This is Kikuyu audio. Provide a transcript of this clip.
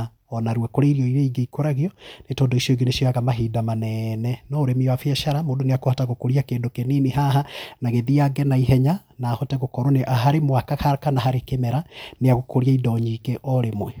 o narua. Kũrĩ irio iria ingĩ ikũragio nĩ tondũ icio ingĩ nĩ cioyaga mahinda manene, no ũrĩmĩ wa biashara, mũndũ nĩakũhota gũkuria kĩndũ kĩnini haha na gĩthiange naihenya na ahote gũkorwo nĩ harĩ mwaka kana harĩ kĩmera, nĩ agũkũria indo nyingĩ o rĩmwe